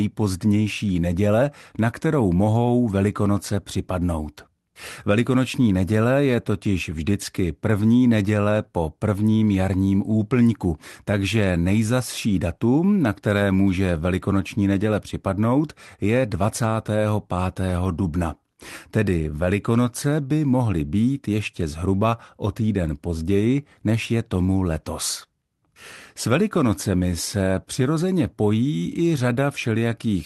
nejpozdnější neděle, na kterou mohou Velikonoce připadnout. Velikonoční neděle je totiž vždycky první neděle po prvním jarním úplňku, takže nejzasší datum, na které může velikonoční neděle připadnout, je 25. dubna. Tedy Velikonoce by mohly být ještě zhruba o týden později, než je tomu letos. S Velikonocemi se přirozeně pojí i řada všelijakých